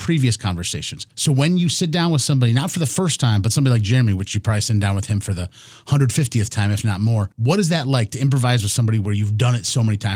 previous conversations. So when you sit down with somebody, not for the first time, but somebody like Jeremy, which you probably sit down with him for the 150th time, if not more, what is that like to improvise with somebody where you've done it so many times